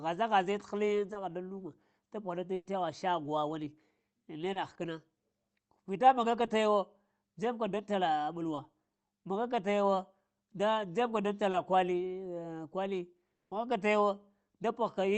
ghaza-ghaze t'həl yiŋ dzaha daŋ luma. ta pəɗata yiŋ tewa shago wa wani. Nera həkəna vita maga ka ta ya wo dzeb ka daŋ tala ɓulwa, maga ka taya wo da dzeb ka daŋ tala kwali ah kwali maga ka ta ga wo, da pəgh ka